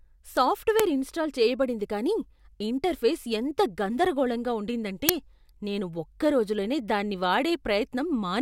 software install చేయబడింది కానీ interface ఎంత గందరగోళంగా ఉండిందంటే నేను ఒక్క రోజులోనే దాన్ని వాడే ప్రయత్నం